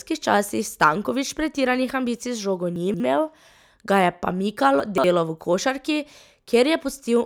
časih Stanković pretiranih ambicij z žogo ni imel, ga je pa mikalo delo v košarki, kjer je pustil